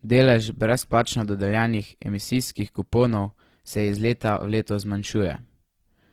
Delež brezplačno dodeljenih emisijskih kuponov se iz leta v leto zmanjšuje.